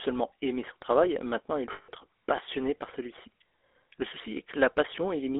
seulement aimer son travail, maintenant il être passionné par celui-ci. Le souci est que la passion élimine